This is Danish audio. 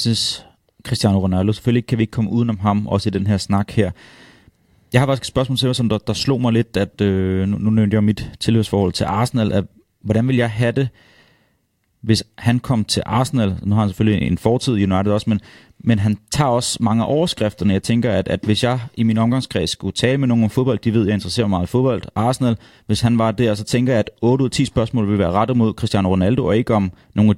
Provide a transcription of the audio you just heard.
Francis Cristiano Ronaldo. Selvfølgelig kan vi ikke komme udenom ham, også i den her snak her. Jeg har faktisk et spørgsmål til dig, som der, der slog mig lidt, at øh, nu, nu nævnte jeg mit tilhørsforhold til Arsenal, at hvordan vil jeg have det, hvis han kom til Arsenal, nu har han selvfølgelig en fortid i United også, men, men han tager også mange overskrifter, når Jeg tænker, at, at hvis jeg i min omgangskreds skulle tale med nogen om fodbold, de ved, at jeg interesserer mig meget i fodbold, Arsenal, hvis han var der, så tænker jeg, at 8 ud af 10 spørgsmål vil være rettet mod Cristiano Ronaldo, og ikke om nogle af